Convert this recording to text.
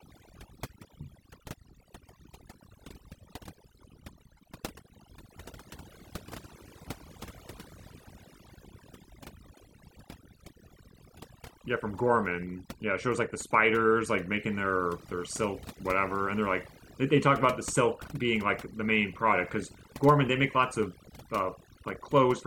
Yeah, from Gorman. Yeah, it shows like the spiders like making their their silk whatever, and they're like they, they talk about the silk being like the main product because Gorman they make lots of uh, like clothes for